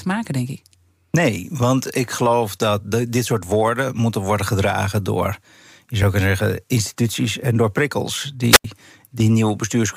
te maken, denk ik. Nee, want ik geloof dat dit soort woorden moeten worden gedragen door, je zou kunnen zeggen, instituties en door prikkels die die nieuwe